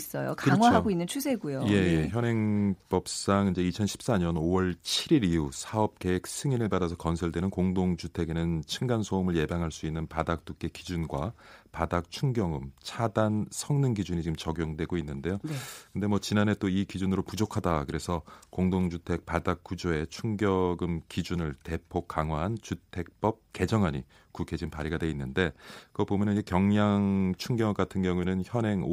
있어요. 그렇죠. 강화하고 그렇죠. 있는 추세고요. 예, 예. 예. 현행법상 이제 2014년 5월 7일 이후 사업 계획 승인을 받아서 건설되는 공동주택에는 층간 소음을 예방할 수 있는 바닥 두께 기준과 바닥 충격음 차단 성능 기준이 지금 적용되고 있는데요. 네. 근데 뭐 지난해 또 이 기준으로 부족하다 그래서 공동주택 바닥 구조의 충격음 기준을 대폭 강화한 주택법 개정안이 국회 지금 발의가 돼 있는데 그거 보면은 경량 충격 같은 경우는 에 현행